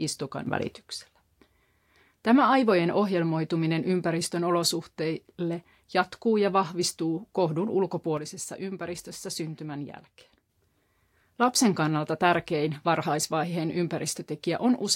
istukan välityksellä. Tämä aivojen ohjelmoituminen ympäristön olosuhteille jatkuu ja vahvistuu kohdun ulkopuolisessa ympäristössä syntymän jälkeen. Lapsen kannalta tärkein varhaisvaiheen ympäristötekijä on